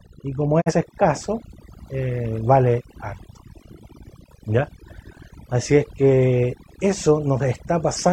Y como escaso, eh, vale harto. ¿Ya? Así es que eso nos está pasando